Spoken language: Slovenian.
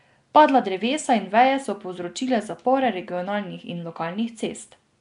Padla drevesa in veje so povzročile zapore regionalnih in lokalnih cest.